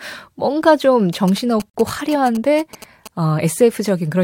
뭔가 좀 정신없고 화려한데 어, SF적인 그런